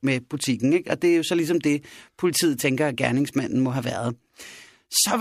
med butikken. Ikke? Og det er jo så ligesom det, politiet tænker, at gerningsmanden må have været. Så